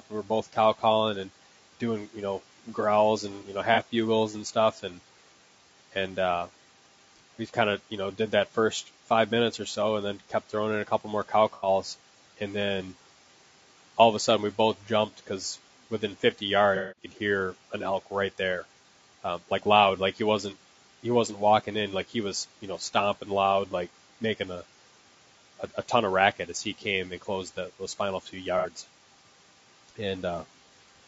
And we we're both cow calling and doing you know growls and you know half bugles and stuff and and uh, we kind of you know did that first five minutes or so, and then kept throwing in a couple more cow calls, and then all of a sudden we both jumped because within 50 yards could hear an elk right there, um, like loud, like he wasn't he wasn't walking in, like he was you know stomping loud, like making a a, a ton of racket as he came and closed the, those final few yards, and uh,